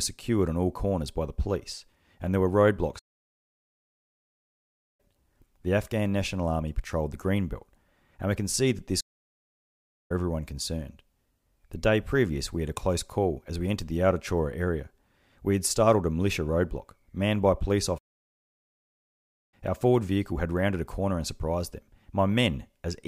secured on all corners by the police, and there were roadblocks the Afghan National Army patrolled the Greenbelt, and we can see that this everyone concerned. The day previous, we had a close call as we entered the outer Chora area. We had startled a militia roadblock, manned by police officers Our forward vehicle had rounded a corner and surprised them, my men as